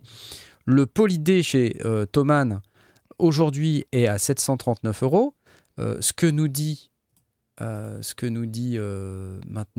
Le Polydé chez euh, aujourd'hui, est à 739 euros. Ce que nous dit, ce que nous dit